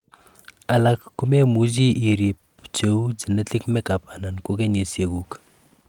alak komemuchi irib, cheu genetic make up anan ko kenyisiekguk